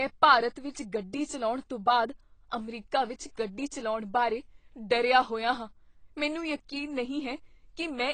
ਮੈਂ ਭਾਰਤ ਵਿੱਚ ਗੱਡੀ ਚੱਲਾਉਣ ਤੋਂ ਬਾਅਦ ਅਮਰੀਕਾ ਵਿੱਚ ਗੱਡੀ ਚੱਲਾਉਣ ਬਾਰੇ ਡਰਿਆ ਹੋਇਆ ਹਾਂ। ਮੈਨੂੰ ਯਕੀਨ ਨਹੀਂ ਹੈ ਕੀ ਮੈਂ